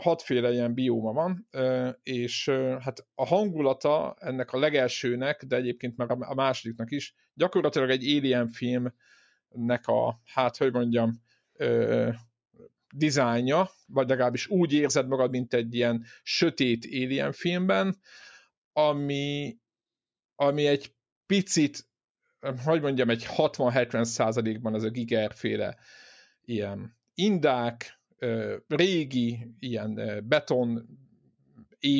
hatféle ilyen bióma van, és hát a hangulata ennek a legelsőnek, de egyébként meg a másodiknak is, gyakorlatilag egy Alien filmnek a, hát hogy mondjam, dizájnja, vagy legalábbis úgy érzed magad, mint egy ilyen sötét Alien filmben, ami, ami egy picit, hogy mondjam, egy 60-70 százalékban ez a gigerféle ilyen indák, régi ilyen beton